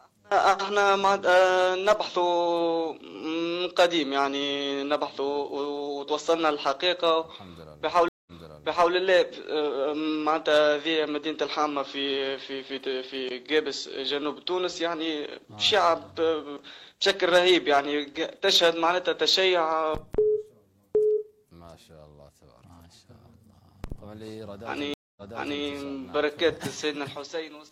أه، احنا مع... أه، نبحثوا قديم يعني نبحث وتوصلنا للحقيقة الحمد لله بحول الله معناتها هذه مدينة الحامة في في في في جابس جنوب تونس يعني شعب بشكل رهيب يعني تشهد معناتها تشيع ما شاء الله تبارك ما شاء الله يعني نعم. بركات سيدنا الحسين